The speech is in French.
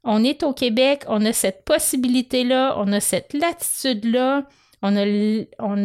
On est au Québec, on a cette possibilité-là, on a cette latitude-là. On a,